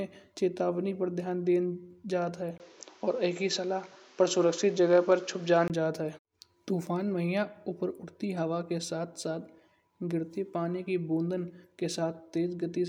चेतावनी पर ध्यान दिया जाता है। और एक ही समय पर सुरक्षित जगह पर छुप जाना जाता है। तूफान में या ऊपर उड़ती हवा के साथ-साथ गिरती पानी की बूंद के साथ तेज गति